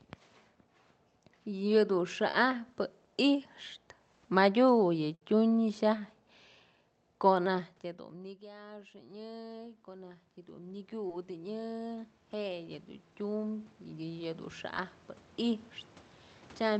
Yëdun xa'ajpë ixtë madyu yë tyun xyaj konajtyë dun nëkyaxanyë konajtyë dun nëkyutënyë je'e yëdun tyum yëdun xa'ajpë i'ixtë tyam